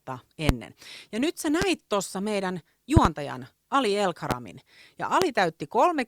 ennen. Ja nyt sä näit tuossa meidän juontajan Ali Elkaramin. Ja Ali täytti